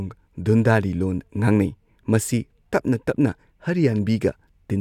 ꯙꯨꯟꯗꯥꯔꯤ ꯂꯣꯟ ꯉꯥꯡꯅꯩ, ꯃꯁꯤ ꯇꯞꯅ ꯇꯞꯅ ꯍꯔ꯭ꯌꯥꯟꯕꯤꯒ